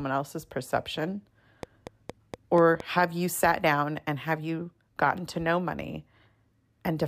else's perception? Or have you sat down and have you gotten to know money and